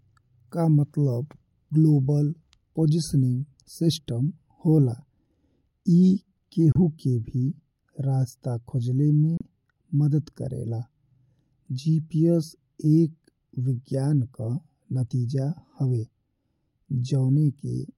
का मतलब global positioning system होला। एह केहू के भी रास्ता खोजले में मदद करेला, जीपीएस एक विज्ञान का नतीजा हवे जो ने के